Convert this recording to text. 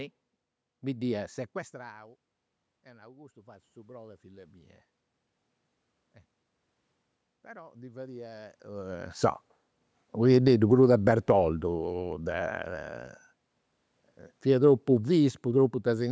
mi dd'iat sequestrau e a nau, custu fatzu su brodu a filla mia. Però ndi fadia insoma u' paghededdu prus de bertoldo de. Fia tropu vispu, tropu